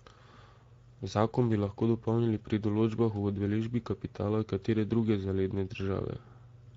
Zakon bi lahko dopolnili pri določbah o udeležbi kapitala katere druge zaledne države.